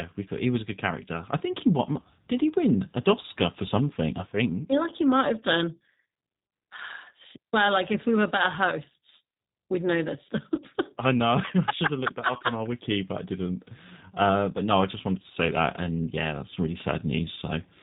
we thought he was a good character. I think he won. Did he win a Oscar for something? I think. feel like he might have done. Well, like if we were better hosts, we'd know this stuff. I know. I should have looked that up on our wiki, but I didn't. Uh, but no, I just wanted to say that, and yeah, that's really sad news. So,